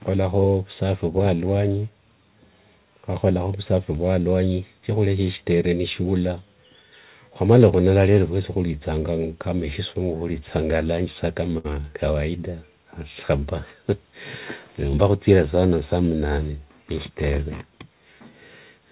khukholakho musafi vwa aluanyi. Ndakhakholakho musafi vwa aluanyi, shiakhulia seshitere nishula, khwamala khunala phuesi, khulithanga kama sisungu. Khulithanga lanji kama kawaida saba nomba nikhuthire sana saa munane, eshitere.